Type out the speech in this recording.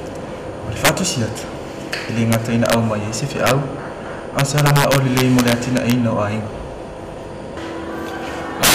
If le whatusi atu, i le ngā teina au mai e se whia au, a se alanga o le lei mo Art